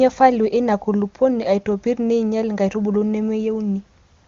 falio eina kulupuoni aitopirr neinyial nkaitubulu nemeyieuni.